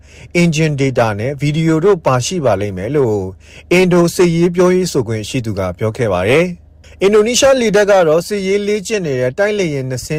engine data နဲ့ video တို့ပါရှိပါလိမ့်မယ်လို့ Indo စစ်ရေးပြောရေးဆိုခွင့်ရှိသူကပြောခဲ့ပါတယ်။အင်ဒိုနီးရှားလေတပ်ကတော့စစ်ရေးလေ့ကျင့်နေတဲ့တိုက်လေယာဉ်နှစင်